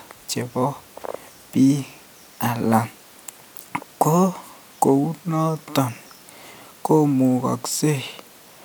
chebo bii alaa ko kounoton komukokse